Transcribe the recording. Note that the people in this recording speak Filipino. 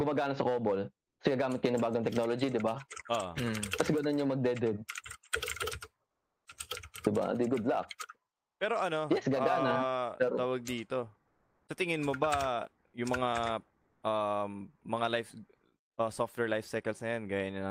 gumagana sa COBOL, kasi gagamit kayo ng bagong technology, 'di ba? Oo. Uh. Mm. Tapos ganoon yung magde-dev. 'Di ba? Di good luck. Pero ano? Yes, gagana. Uh, pero... tawag dito. Sa tingin mo ba yung mga um, mga life uh, software life cycles na yan, gaya